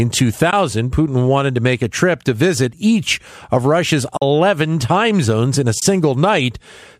in 2000, Putin wanted to make a trip to visit each of Russia's 11 time zones in a single night